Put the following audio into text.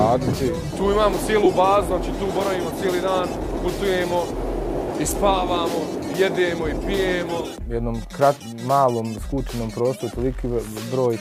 raditi. Tu imamo cijelu bazu, znači tu boravimo cijeli dan, putujemo i spavamo, jedemo i pijemo. U jednom krat, malom, skučenom prostoru toliki broj